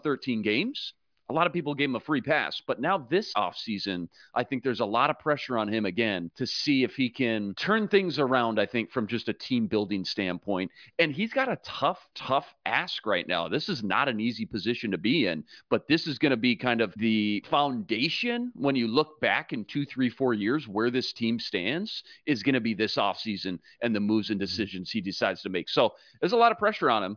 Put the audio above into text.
13 games, a lot of people gave him a free pass. But now this offseason, I think there's a lot of pressure on him again to see if he can turn things around, I think, from just a team building standpoint. And he's got a tough, tough ask right now. This is not an easy position to be in, but this is going to be kind of the foundation when you look back in two, three, four years where this team stands is going to be this offseason and the moves and mm-hmm. decisions he decides to make. So there's a lot of pressure on him.